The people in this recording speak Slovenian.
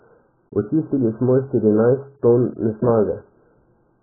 Očistili smo štirinajst ton nesnage.